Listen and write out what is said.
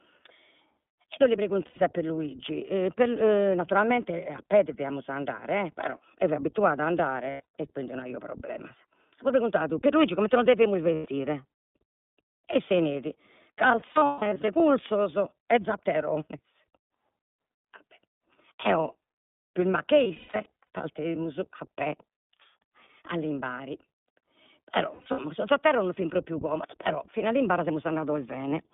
ed eo preguntesi a Pierluigi, Pie- naturalmente a pè deviamus andare e però, eo fio abituada a andare, e quindi no aio problemas, apo preguntadu, Pierluigi comente nos devimus bestire, e isse neit, carzones curzos e zatterones, va bè, eo pius macca 'e isse partemus a pè a Limbari, però sos zatterones non fin propriu comodos però fin'a Limbara semus andados bene